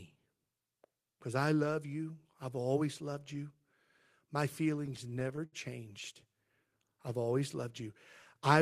because I love you. I've always loved you. My feelings never changed. I've always loved you. I